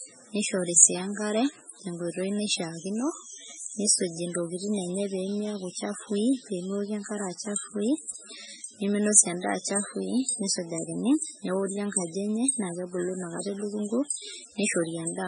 nishori si enkare, tenkoitoi naishakino nisuji intokitin enye pemiaku chafui, pemiokie enkare achafui neminosie endaa chafui, nisujakini neori enkaji enye na kebulu nakata elukungu nishori endaa